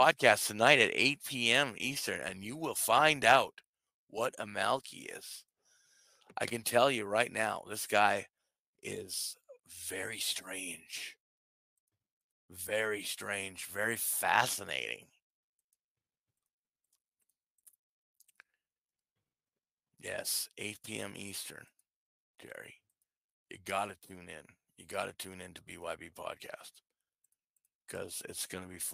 Podcast tonight at 8 p.m. Eastern, and you will find out what a Malky is. I can tell you right now, this guy is very strange. Very strange, very fascinating. Yes, 8 p.m. Eastern, Jerry. You got to tune in. You got to tune in to BYB Podcast because it's going to be